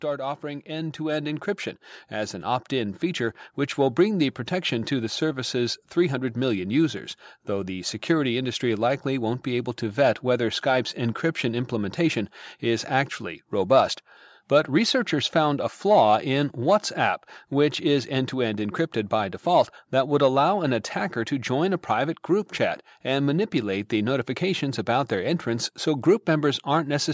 start offering end to end encryption as an opt in feature, which will bring the protection to the service's 300 million users, though the security industry likely won't be able to vet whether Skype's encryption implementation is actually robust but researchers found a flaw in WhatsApp, which is end-to-end encrypted by default, that would allow an attacker to join a private group chat and manipulate the notifications about their entrance so group members aren't